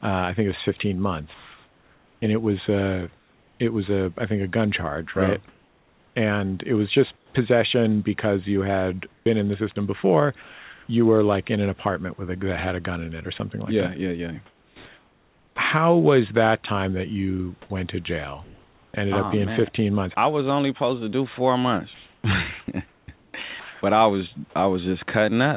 uh, I think it was 15 months, and it was a, it was a, I think a gun charge, right? And it was just possession because you had been in the system before. You were like in an apartment with a that had a gun in it or something like yeah, that. Yeah, yeah, yeah. How was that time that you went to jail? Ended oh, up being man. 15 months. I was only supposed to do four months. but I was I was just cutting up.